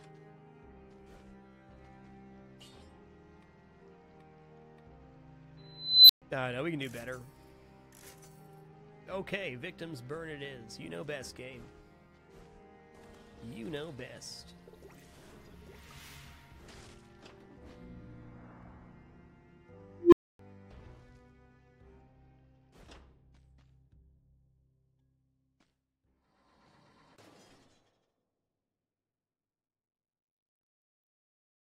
I uh, know we can do better. Okay, victims burn it is. You know best, game. You know best.